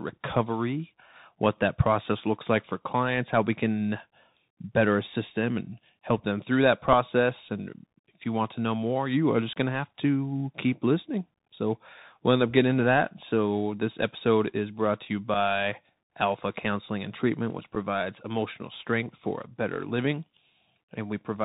recovery, what that process looks like for clients, how we can better assist them and help them through that process. And if you want to know more, you are just going to have to keep listening. So we'll end up getting into that. So this episode is brought to you by Alpha Counseling and Treatment, which provides emotional strength for a better living and we provide